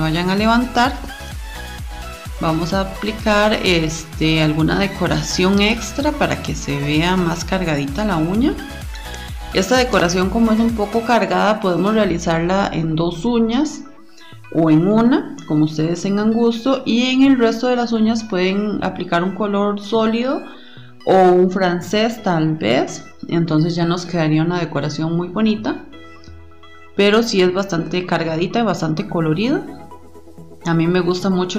vayan a levantar vamos a aplicar este, alguna decoración extra para que se vea más cargadita la uña esta decoración como es un poco cargada podemos realizarla en dos uñas o en una, como ustedes tengan gusto, y en el resto de las uñas pueden aplicar un color sólido o un francés tal vez, entonces ya nos quedaría una decoración muy bonita, pero si es bastante cargadita y bastante colorida. A mí me gustan mucho